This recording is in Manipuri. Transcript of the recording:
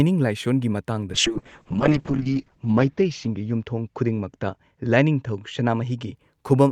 ꯂꯥꯏꯁꯣꯟꯒꯤ ꯃꯇꯥꯡꯗꯁꯨ ꯃꯅꯤꯄꯨꯔꯒꯤ ꯃꯩꯇꯩꯁꯤꯡꯒꯤ ꯌꯨꯝꯊꯣꯡ ꯈꯨꯗꯤꯡꯃꯛꯇ ꯂꯥꯏꯅꯤꯡꯊꯧ ꯁꯅꯥꯃꯍꯤꯒꯤ ꯈꯨꯕꯝ